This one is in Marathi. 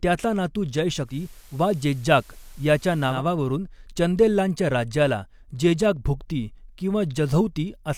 त्याचा नातू जयशक्ती वा जेज्जाक याच्या नावावरून चंदेल्लांच्या राज्याला जेजाकभुक्ती किंवा जझौती असे